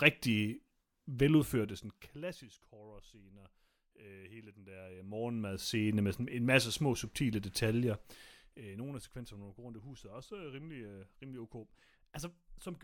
rigtige veludførte sådan klassisk horror-scener. Øh, hele den der øh, scene med sådan en masse små subtile detaljer. Øh, nogle af sekvenserne, når man går rundt i huset, er også øh, rimelig, øh, rimelig ok. Altså, som